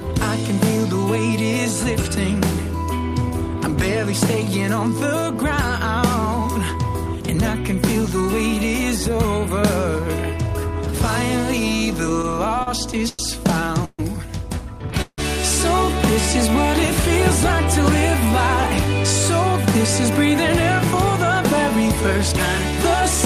I can feel the weight is lifting. I'm barely staying on the ground. And I can feel the weight is over. Finally, the lost is Is breathing air for the very first time. The